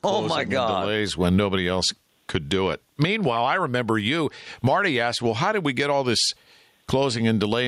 closing oh my God. delays when nobody else could do it. Meanwhile, I remember you, Marty asked, "Well, how did we get all this closing and delay